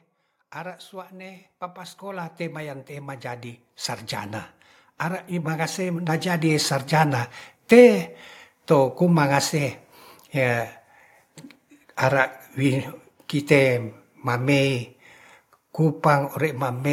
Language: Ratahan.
ara sua'ne papa sekolah te mayan te majadi sarjana ara e mangase najadi sarjana te to komangase e ara wi kite mamei kupang 0re mamei